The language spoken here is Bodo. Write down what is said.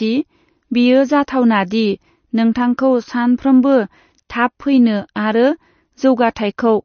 बेयो जाथावना दि नोंथांखौ सानफ्रामबो थाब फैनो आरो जौगाथाइखौ